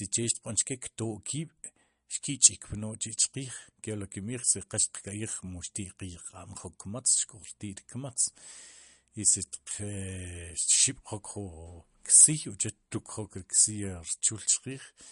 che xtiq b'an cheke ktoo kiib' xki'ch'kpnook chi' chqiij kepli kin'b'iij si qal xtiq ka'yij xtiq yq'a nelo jun kmatz xkuj rtii ri kmatz, i si xtiq xib'jok jun ksiy uche xtukjok ri ksiy rchul chqiij